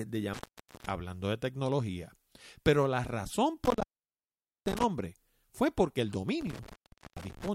de hablando de tecnología. Pero la razón por nombre fue porque el dominio